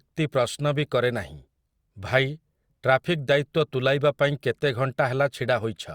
ବ୍ୟକ୍ତି ପ୍ରଶ୍ନ ବି କରେନାହିଁ, "ଭାଇ, ଟ୍ରାଫିକ୍ ଦାୟିତ୍ୱ ତୁଲାଇବା ପାଇଁ କେତେ ଘଣ୍ଟା ହେଲା ଛିଡ଼ା ହୋଇଛ"?